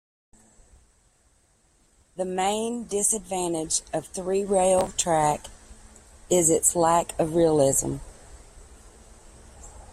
The main disadvantage of three-rail track is its lack of realism.